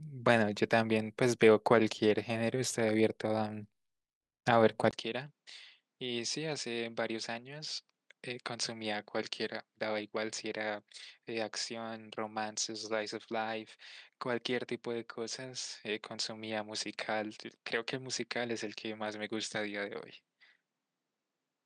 bueno, yo también pues veo cualquier género, estoy abierto a, a ver cualquiera. Y sí, hace varios años eh, consumía cualquiera, daba igual si era eh, acción, romance, slice of life, cualquier tipo de cosas, eh, consumía musical. Creo que el musical es el que más me gusta a día de hoy.